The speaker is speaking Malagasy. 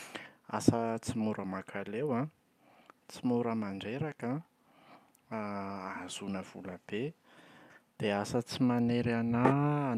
asa tsy mora mankaleo an, tsy mora mandreraka an ahazoana vola be, dia asa tsy manery ana